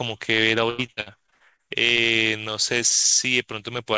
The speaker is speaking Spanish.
como qué ver ahorita. Eh, no sé si de pronto me puedas